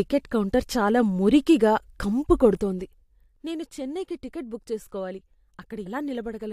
Ticket counter చాలా మురికిగా, కంపుకొడుతోంది. నేను చెన్నైకి టికెట్ బుక్ చేసుకోవాలి, అక్కడ ఎలా నిలబడగలను?